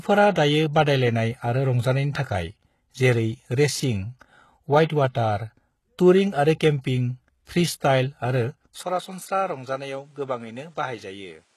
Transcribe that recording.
नावफोरा दायो बादायलायनाय आरो रंजानायनि थाखाय जेरै रेसिं, वाइटवाटार, टूरिं आरो केम्पिं, फ्रीस्टाइल आरो सरासनस्रा रंजानायाव गोबाङैनो बाहायजायो।